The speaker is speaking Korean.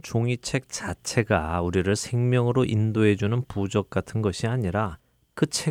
종이책 자체가 우리를 생명으로 인도해주는 부적 같은 것이 아니라 그책